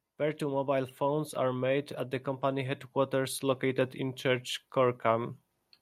Vertu mobile phones are made at the company headquarters, located in Church Crookham.